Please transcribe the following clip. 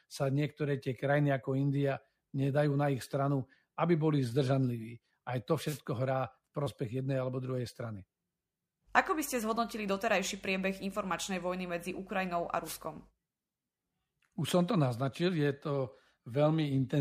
sa niektoré tie krajiny ako India nedajú na ich stranu, aby boli zdržanliví. Aj to všetko hrá v prospech jednej alebo druhej strany. Ako by ste zhodnotili doterajší priebeh informačnej vojny medzi Ukrajinou a Ruskom? Už som to naznačil, je to veľmi